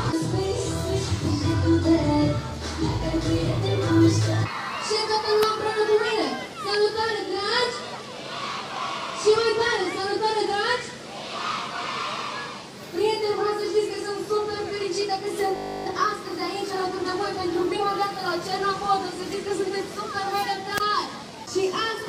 Cernavodă, să știți că sunteți super mega Și astăzi